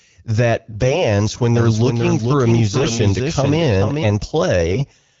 that bands, when they're looking for a musician to come in and play,